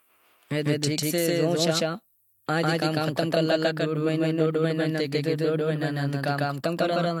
تو ٹھیک سے زوشاں کام ختم تھئے مہینڑو ڈوڈھ مہینڑو تھے گیو